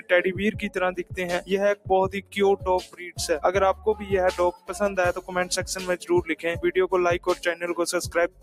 टेडीवीर की तरह दिखते हैं यह एक बहुत ही क्यूट डॉग ब्रीड्स है अगर आपको भी यह डॉग पसंद आया तो कमेंट सेक्शन में जरूर लिखें वीडियो को लाइक और चैनल को सब्सक्राइब